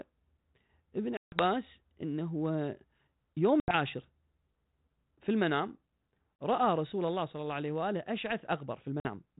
ابن عباس انه هو يوم العاشر في المنام راى رسول الله صلى الله عليه واله اشعث اغبر في المنام